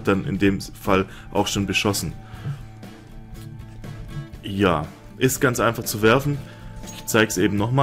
dann in dem Fall auch schon beschossen. Ja, ist ganz einfach zu werfen. Ich zeige es eben nochmal